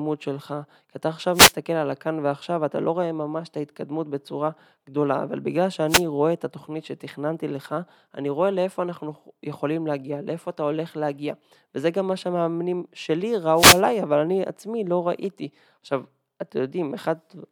שלך, כי אתה עכשיו מסתכל על הכאן ועכשיו, אתה לא רואה ממש את ההתקדמות בצורה גדולה, אבל בגלל שאני רואה את התוכנית שתכננתי לך, אני רואה לאיפה אנחנו יכולים להגיע, לאיפה אתה הולך להגיע. וזה גם מה שהמאמנים שלי ראו עליי, אבל אני עצמי לא ראיתי. עכשיו, אתם יודעים, אחד